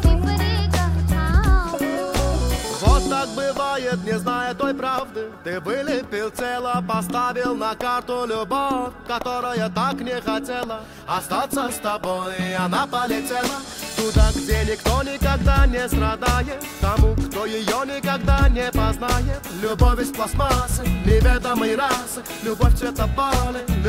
знает, не зная той правды Ты вылепил тело, поставил на карту любовь Которая так не хотела остаться с тобой И она полетела туда, где никто никогда не страдает Тому, кто ее никогда не познает Любовь из пластмассы, неведомой расы Любовь цвета боли,